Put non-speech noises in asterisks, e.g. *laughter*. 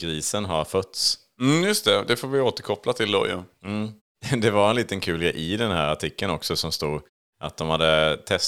har fötts. Mm, just det, det får vi återkoppla till då ju. Mm. *laughs* Det var en liten kul grej i den här artikeln också som stod att de hade